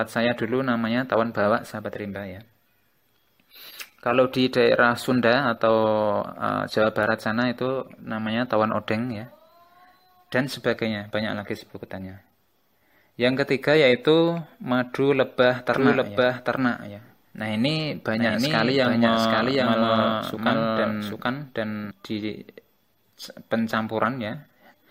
saya dulu namanya tawan bawak, sahabat rimba ya. Kalau di daerah Sunda atau uh, Jawa Barat sana itu namanya tawan odeng ya. Dan sebagainya, banyak lagi sebutannya. Yang ketiga yaitu madu lebah ternak ya. Nah ini banyak sekali yang memalsukan dan di pencampuran ya